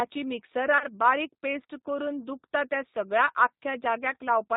हाची मिक्सरार बारीक पेस्ट करून दुखता त्या सगळ्या आख्ख्या जाग्याक लावपाची.